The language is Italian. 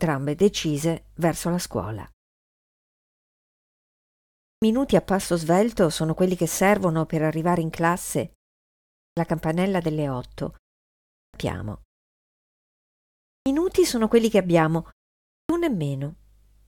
entrambe decise verso la scuola. minuti a passo svelto sono quelli che servono per arrivare in classe della campanella delle otto, sappiamo. minuti sono quelli che abbiamo, né meno.